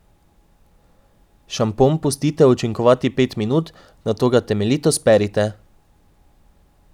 Šampon pustite učinkovati pet minut, nato ga temeljito sperite.